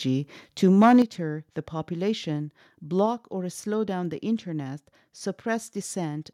to monitor the population, block or slow down the internet, suppress dissent,